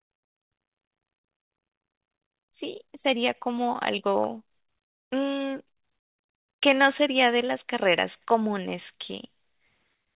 Sí, sería como algo mm, que no sería de las carreras comunes que,